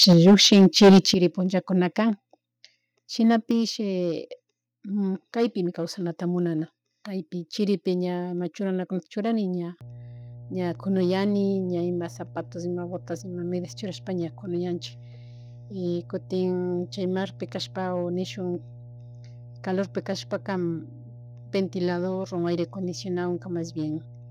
llukshin chiri, chiri punllakunakan shinapish kaypimi kawsanata munana, kaypi chiripi ña ima churanakunata churani ña ña kunuyani ña ima zapatos, ima botas, ima medias churashpa ña kunuyanchik y kutin chay mar kashpaka o nishun calorpi kashpaka ventiladorwan aire condisionadowan mas bien